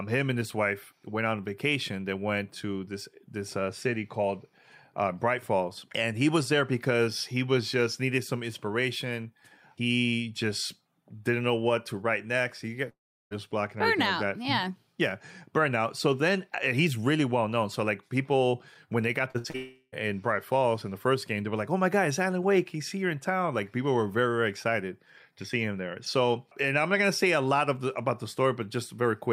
him and his wife went on vacation. They went to this this uh, city called. Uh, Bright Falls, and he was there because he was just needed some inspiration. He just didn't know what to write next. He got writer's block and everything Burnout, like that. Yeah, yeah, burnout. So then uh, he's really well known. So like people when they got to see in Bright Falls in the first game, they were like, "Oh my God, it's Alan Wake! He's here in town!" Like people were very, very excited to see him there. So, and I'm not gonna say a lot of the, about the story, but just very